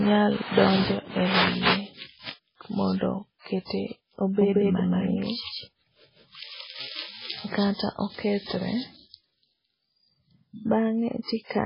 nyal donjo e iye, mondo okete obed mangích. Kata okethore. Bangé to ikane